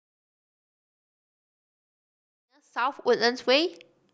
are there food courts or restaurants near South Woodlands Way